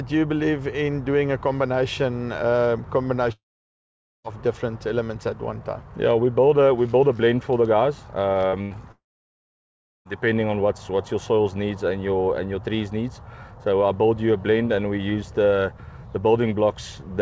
you believe in doing a combination uh, combination of different elements at one time. Yeah, we build a we build a blend for the guys. Um, depending on what's what your soils needs and your and your trees needs. So I build you a blend, and we use the the building blocks